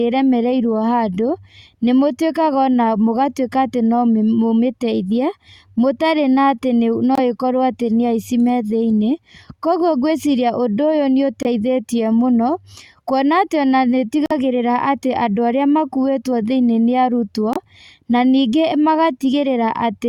nĩremereirwo handũ, nĩmũtuĩkaga ona mũgatuĩka atĩ no mũmĩteithie, mũtarĩ na atĩ no ĩkorwo atĩ nĩ aici me thĩinĩ, koguo ngwĩciria ũndũ ũyũ nĩ ũteithĩtie mũno, kuona atĩ ona nĩtigagĩrĩra andũ arĩa makuĩtwo thĩinĩ nĩ arutwo, na ningĩ magatigĩrĩra atĩ,